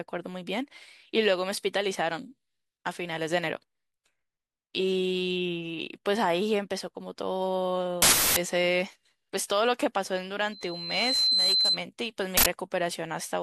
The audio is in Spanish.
recuerdo muy bien, y luego me hospitalizaron a finales de enero. Y pues ahí empezó como todo ese, pues todo lo que pasó en durante un mes médicamente y pues mi recuperación hasta